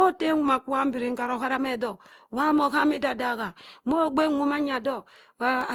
mo atem nwoma kwu ham biri nharo-ohara meh dok. waa mohami ididagha, mo ogbe nwo manya dok